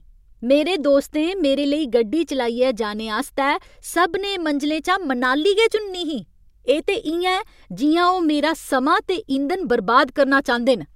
मेरे दोस्तें मेरे लेई गड्डी चलाइयै जाने आस्तै सभनें मंजलें चा मनाली गै चुननी ही? एह् ते इ'यां ऐ जि'यां ओह् मेरा समां ते इंधन बर्बाद करना चांह्‌दे न!